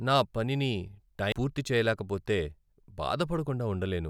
నా పనిని పూర్తి చేయలేకపోతే బాధపడకుండా ఉండలేను.